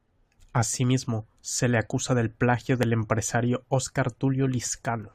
Asimismo, se le acusa del plagio del empresario Óscar Tulio Lizcano.